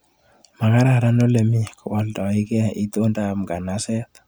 Makaran olemi kowaldaike itondap nganaset.